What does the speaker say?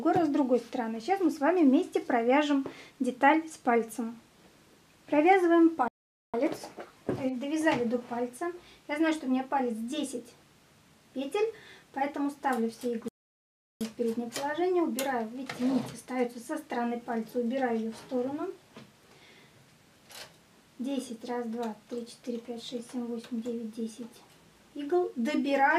раз с другой стороны. Сейчас мы с вами вместе провяжем деталь с пальцем. Провязываем палец, довязали до пальца. Я знаю, что у меня палец 10 петель, поэтому ставлю все иглы в переднее положение, убираю, видите, нить остается со стороны пальца, убираю ее в сторону. 10, раз, два, три, четыре, пять, шесть, семь, восемь, девять, десять игл, добираю